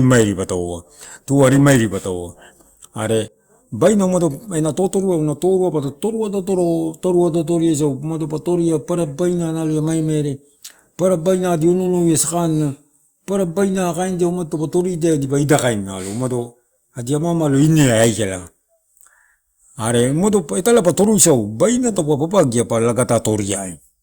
mamairi pa aloa tu ari mamairi pa to, are baina ia maimaire papara baina adi onou ono ono ine ai aikala, are italae umano topo toruisau, baina taupe papagia pa laga otoriai.